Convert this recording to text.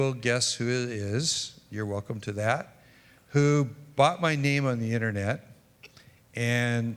will guess who it is. You're welcome to that. Who bought my name on the internet and